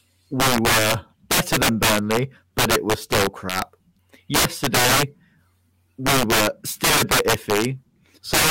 we were better than Burnley, but it was still crap. Yesterday, we were still a bit iffy. So